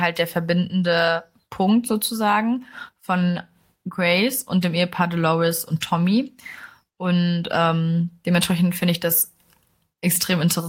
halt der verbindende Punkt sozusagen von Grace und dem Ehepaar Dolores und Tommy. Und ähm, dementsprechend finde ich das extrem